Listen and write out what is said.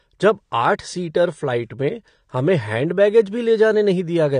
जब आठ seater flight में हमें हैंड बैगेज भी ले जाने नहीं दिया गया।